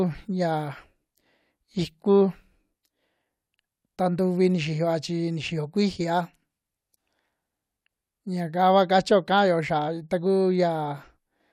ya ikuu ta ntuvi ni xiyoa chi ni xiyo kuijiya yaka kua kachio kayo xa'a ya takuu ya